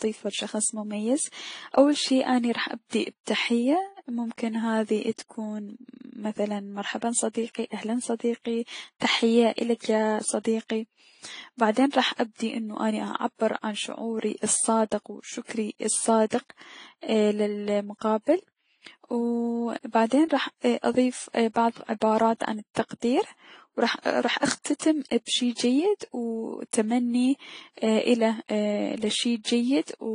لطيفة لشخص، اول شي راح ابدي اني بتحية، ممكن هذي اتكون مثلا مرحبا صديقي او اهلا صديقي تحية الك يا صديقي، بعدين راح ابدي انو اني اعبر عن شعوري الصادق و شكري الصادق اي للمقابل و و بعدين راح اضيف بعض العبارات عن التقدير و لراح اختت اختتم بشي جيد و التمني اله بشي جيد.